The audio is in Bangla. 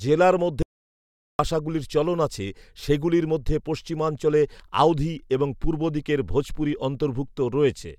জেলার মধ্যে ভাষাগুলির চলন আছে, সেগুলির মধ্যে পশ্চিমাঞ্চলে আওধি এবং পূর্বদিকের ভোজপুরি অন্তর্ভুক্ত রয়েছে